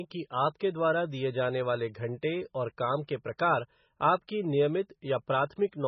कि आपके द्वारा दिए जाने वाले घंटे और काम के प्रकार आपकी नियमित या प्राथमिक